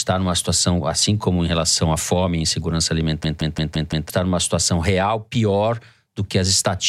está numa situação, assim como em relação à fome e insegurança alimentar, está numa situação real pior do que as estatísticas